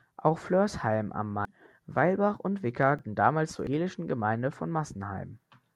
Auch Flörsheim am Main, Weilbach und Wicker gehörten damals zur evangelischen Gemeinde von Massenheim.